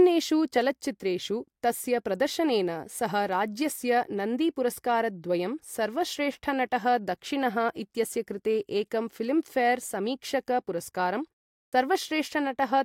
विभिन्नेषु चलच्चित्रेषु तस्य प्रदर्शनेन सः राज्यस्य नन्दीपुरस्कारद्वयं, सर्वश्रेष्ठनटः दक्षिणः इत्यस्य कृते एकं फ़िल्मफ़ेयर् समीक्षक पुरस्कारं, सर्वश्रेष्ठनटः